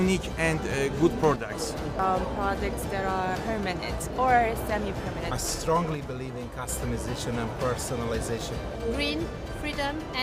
Unique and uh, good products. Um, products that are permanent or semi-permanent. I strongly believe in customization and personalization. Green, freedom and